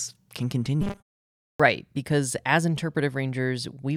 can continue. Right, because as interpretive rangers, we